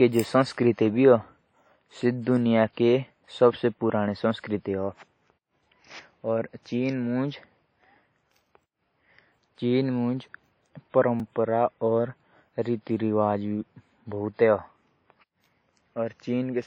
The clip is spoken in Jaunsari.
की जो संस्कृति है। वो बहुत पुरानी संस्कृति है। और